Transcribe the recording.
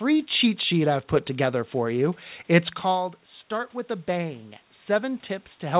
free cheat sheet I've put together for you. It's called Start with a Bang Seven Tips to Help